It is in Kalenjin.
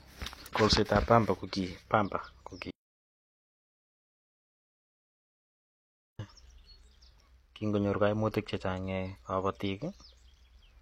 Kolseet ap pamba ko ki kiit kingonyor kaimutik che chang' kapatiik ii,